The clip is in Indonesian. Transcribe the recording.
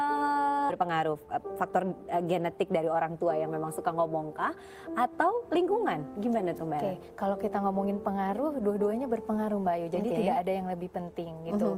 uh, berpengaruh eh, faktor eh, genetik dari orang tua yang memang suka ngomong kah atau lingkungan gimana tuh mbak? Oke okay. kalau kita ngomongin pengaruh dua-duanya berpengaruh mbak Ayu jadi okay. tidak ada yang lebih penting gitu mm